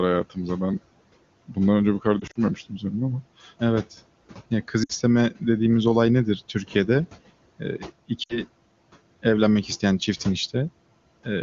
hayatımıza. Ben bundan önce bu kadar düşünmemiştim üzerine ama. Evet. Ya kız isteme dediğimiz olay nedir Türkiye'de? E, iki evlenmek isteyen çiftin işte e,